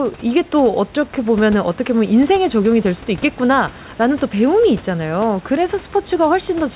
이게 또 어떻게 보면은, 어떻게 보면 인생에 적용이 될 수도 있겠구나, 라는 또 배움이 있잖아요. 그래서 스포츠가 훨씬 더